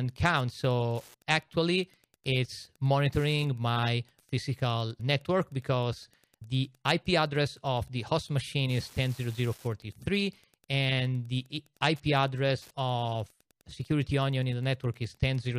counts. So actually it's monitoring my physical network because the IP address of the host machine is 10.0.0.43 and the IP address of security onion in the network is